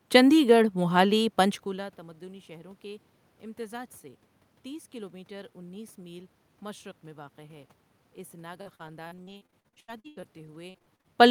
چندی گڑھ موہالی پنچکولہ تمدنی شہروں کے امتزاج سے تیس کلومیٹر انیس میل مشرق میں واقع ہے اس ناگا خاندان میں شادی کرتے ہوئے،